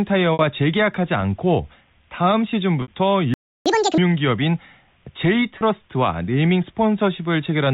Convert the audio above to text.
타이어와 재계약하지 않고 다음 시즌부터 일본계 금융기업인 제이트러스트와 네이밍 스폰서십을 체결하는